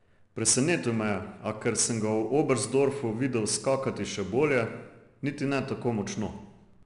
Presenetil me je, a, ker sem ga v Oberstdorfu videl skakati še bolje, niti ne tako močno.